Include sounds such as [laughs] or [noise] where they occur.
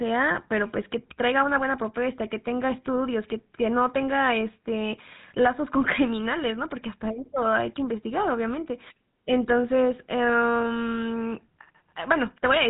sea, pero pues que traiga una buena propuesta, que tenga estudios, que, que no tenga este lazos con [laughs] criminales, ¿no? Porque hasta eso hay que investigar, obviamente. Entonces, em, bueno, te voy a